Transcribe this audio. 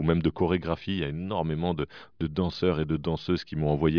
même de chorégraphies. Il y a énormément de, danseurs et de danseuses qui m'ont envoyé